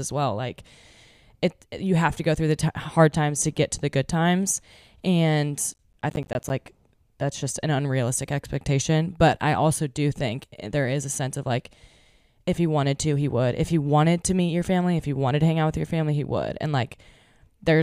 as well. Like it you have to go through the t- hard times to get to the good times and I think that's like that's just an unrealistic expectation, but I also do think eh, there is a sense of like if he wanted to, he would. If he wanted to meet your family, if he wanted to hang out with your family, he would. And like there's